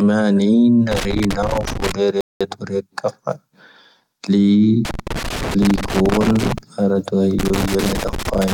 ⵉⵎⴰⵏⵉⵏ ⵔⴻⵏⴰⵡ ⴼⵓⵍⵀⴻⵔⵉ ⴷⵀoⵔⴻ ⴽⴰⴼⴰ ⵍⵉ ⴳoⵍ ⴰⵔⴰⴷⵡⴰⵉ ⵢoⵢo ⵢoⵏ ⴻⴷⴰⴽⴽⴰ